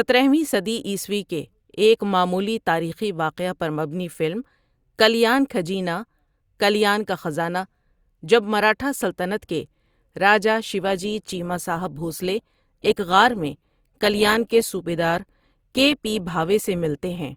سترہویں صدی عیسوی کے ایک معمولی تاریخی واقعہ پر مبنی فلم کلیان کھجینا کلیان کا خزانہ جب مراٹھا سلطنت کے راجا شیواجی چیما صاحب بھوسلے ایک غٖار میں کلیان کے صوبیدار کے پی بھاوے سے ملتے ہیں ۔